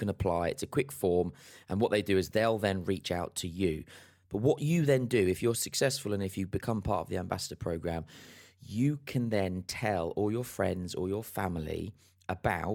can apply. It's a quick form. And what they do is they'll then reach out to you. But what you then do, if you're successful and if you become part of the ambassador program, you can then tell all your friends or your family about